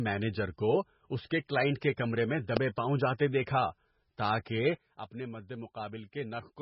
manager کو اس کے کلائنٹ کے کمرے میں دبے پاؤں جاتے دیکھا تاکہ اپنے مدمقابل کے نرخ کو